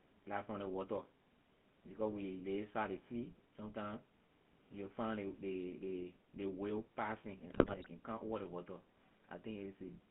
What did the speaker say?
la from the water because we live side the sea sometime you will find ley ley ley whale passing and sometime a can come over ley water I think it is the